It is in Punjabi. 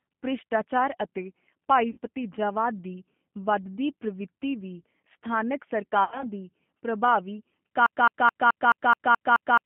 ਭ੍ਰਿਸ਼ਟਾਚਾਰ ਅਤੇ ਭਾਈ ਭਤੀਜਾਵਾਦ ਦੀ ਵਧਦੀ ਪ੍ਰਵਿਰਤੀ ਵੀ ਸਥਾਨਕ ਸਰਕਾਰਾਂ ਦੀ ਪ੍ਰਭਾਵੀ